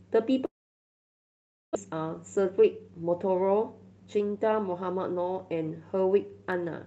the people list are Cedric Monteiro Che Dah Mohamed Noor and Hedwig Anuar